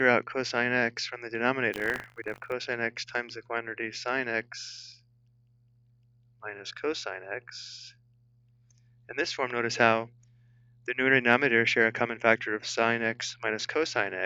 out cosine x from the denominator, we'd have cosine x times the quantity sine x minus cosine x. In this form, notice how the numerator and denominator share a common factor of sine x minus cosine